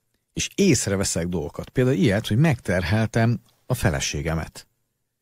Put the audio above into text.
és észreveszek dolgokat. Például ilyet, hogy megterheltem a feleségemet.